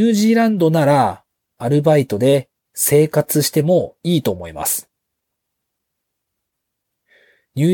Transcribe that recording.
ュージーランドならアルバイトで生活してもいいと思います。ニュ